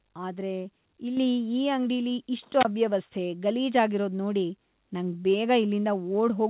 ಆದ್ರೆ ಇಲ್ಲಿ ಈ ಅಂಗ್ಡಿಲಿ ಇಷ್ಟ್ ಅವ್ಯವಸ್ಥೆ, ಗಲೀಜಾಗಿರೋದ್ ನೋಡಿ‌ ನಂಗ್‌ ಬೇಗ ಇಲ್ಲಿಂದ ಓಡ್‌